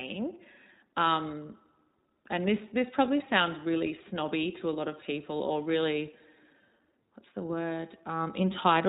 paying, um and this this probably sounds really snobby to a lot of people or really what's the word? Um entitled.